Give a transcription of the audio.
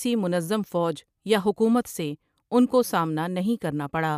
کسی منظم فوج یا حکومت سے ان کو سامنا نہیں کرنا پڑا۔